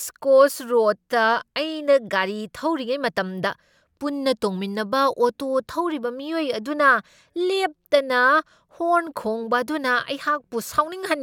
Coast ꯔꯣꯗꯇ ꯑꯩꯅ ꯒꯥꯔꯤ ꯊꯧꯔꯤꯉꯩ ꯃꯇꯝꯗ ꯄꯨꯟꯅ ꯇꯣꯡꯃꯤꯟꯅꯕ ꯑꯣꯇꯣ ꯊꯧꯔꯤꯕ ꯃꯤꯑꯣꯏ ꯑꯗꯨꯅ ꯂꯦꯞꯇꯅ ꯍꯣꯔꯟ ꯈꯣꯡꯕ ꯑꯗꯨꯅ ꯑꯩꯍꯥꯛꯄꯨ ꯁꯥꯎꯅꯤꯡꯍꯟꯈꯤ꯫